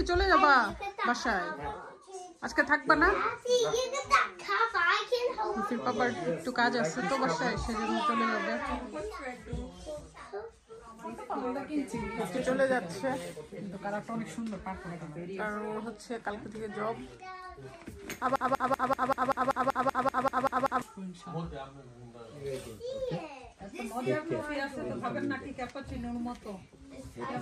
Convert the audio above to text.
চলে যাবা বাসায় আজকে থাকবা না পাপার একটু কাজ আছে তো বাসায় সেজন্য চলে যাবে চলে যাচ্ছে আর ওর হচ্ছে কালকে থেকে জব আবার